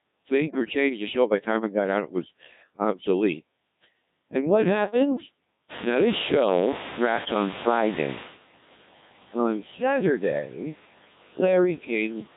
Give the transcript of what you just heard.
think or change the show. By the time I got out, it was obsolete. And what happens? Now, this show wraps on Friday. On Saturday, Larry King